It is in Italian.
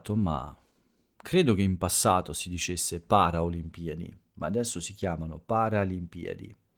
ma credo che in passato si dicesse Paraolimpiadi, ma adesso si chiamano Paralimpiadi.